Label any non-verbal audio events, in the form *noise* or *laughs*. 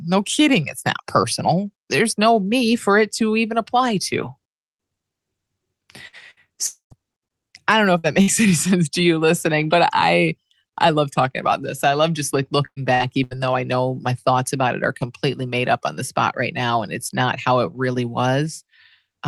No kidding. It's not personal. There's no me for it to even apply to. I don't know if that *laughs* makes any sense to you listening, but I I love talking about this. I love just like looking back, even though I know my thoughts about it are completely made up on the spot right now and it's not how it really was.